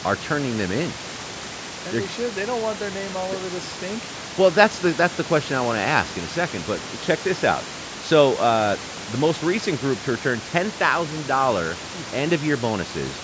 are turning them in. As They're, they should. They don't want their name all th- over this stink. Well, that's the that's the question I want to ask in a second. But check this out. So uh, the most recent group to return ten thousand dollar end of year bonuses